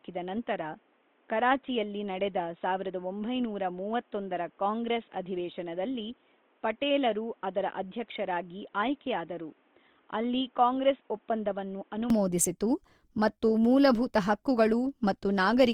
ಹಾಕಿದ ನಂತರ, ಕರಾಚಿಯಲ್ಲಿ ನಡೆದ ಸಾವಿರದ ಒಂಬೈನೂರ ಮೂವತ್ತೊಂದರ ಕಾಂಗ್ರೆಸ್ ಅಧಿವೇಶನದಲ್ಲಿ ಪಟೇಲರು ಅದರ ಅಧ್ಯಕ್ಷರಾಗಿ ಆಯ್ಕೆಯಾದರು, ಅಲ್ಲಿ ಕಾಂಗ್ರೆಸ್ ಒಪ್ಪಂದವನ್ನು ಅನುಮೋದಿಸಿತು ಮತ್ತು ಮೂಲಭೂತ ಹಕ್ಕುಗಳು ಮತ್ತು ನಾಗರಿಕ